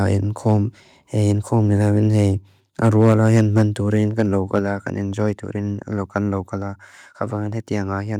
enkom, hei, enkom nilaven, hei. Arua lau ayan man turin kan laukala, kan enjoy turin laukan laukala. Kafaan heti anga ayan